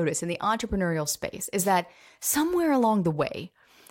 notice in the entrepreneurial space is that somewhere along the way,